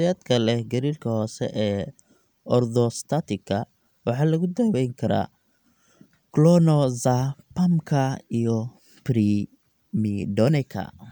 Shakhsiyaadka leh gariirka hoose ee orthostatika waxaa lagu daweyn karaa clonazepamka iyo primidoneka.